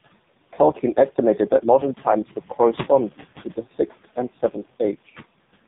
Tolkien estimated that modern times would correspond to the sixth or seventh age.